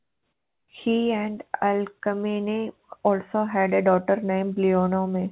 He and Alcmene also had a daughter named Laonome.